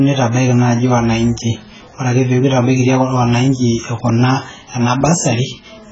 neitabaki naaji wanainchi ore peeku eita eakitia kulo wanachi kuna ena basri